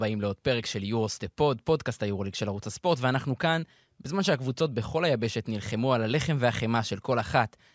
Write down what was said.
הבאים לעוד פרק של יורוסטה פוד, פודקאסט היורוליג של ערוץ הספורט, ואנחנו כאן בזמן שהקבוצות בכל היבשת נלחמו על הלחם והחמאה של כל אחת,